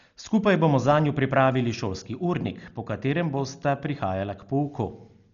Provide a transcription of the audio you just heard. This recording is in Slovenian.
Skupaj bomo zanju pripravili šolski urnik, po katerem bosta prihajala k pouku.